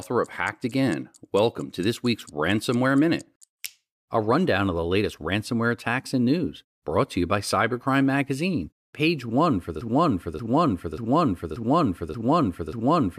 author of Hacked Again. Welcome to this week's Ransomware Minute, a rundown of the latest ransomware attacks and news, brought to you by Cybercrime Magazine, page one for the